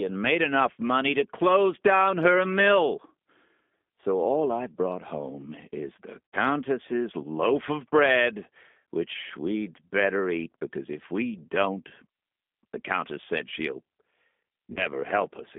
and made enough money to close down her mill. So all I've brought home is the Countess's loaf of bread, which we'd better eat because if we don't, the Countess said she'll never help us